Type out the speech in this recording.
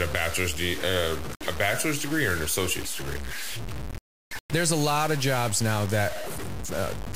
a bachelor's de- uh, a bachelor's degree or an associate's degree. There's a lot of jobs now that uh,